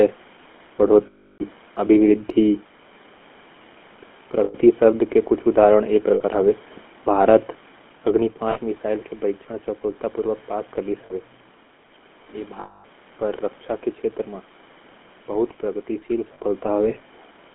भारत ने अग्नि मिसाइल की परिक्षा सफलतापूर्वक पास की है। निस्संदेह यह भारत के लिये बहुत प्रगतिशील सफलता